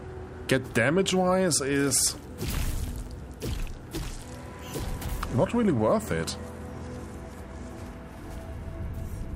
get damage wise is not really worth it.